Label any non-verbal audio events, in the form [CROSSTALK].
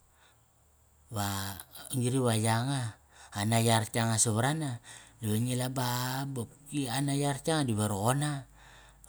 [UNINTELLIGIBLE] va on gri va yanga, ana yar yanga savarana diva ngi la ba bopki ana yar yanga dive roqona